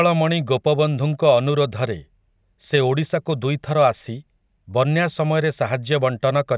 ଉତ୍କଳମଣି ଗୋପବନ୍ଧୁଙ୍କ ଅନୁରୋଧରେ, ସେ ଓଡ଼ିଶାକୁ ଦୁଇଥର ଆସି, ବନ୍ୟା ସମୟରେ ସାହାଯ୍ୟ ବଣ୍ଟନ